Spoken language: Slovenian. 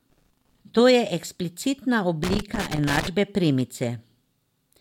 To je eksplicitna oblika enačbe premice.